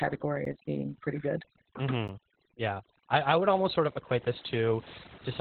category as being pretty good mm-hmm. Yeah, I, I, would almost sort of equate this to to